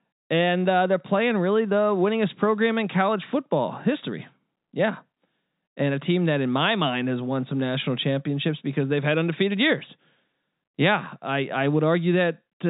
and uh, they're playing really the winningest program in college football history. Yeah, and a team that, in my mind, has won some national championships because they've had undefeated years. Yeah, I I would argue that